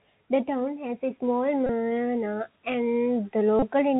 The town has a small marina and the local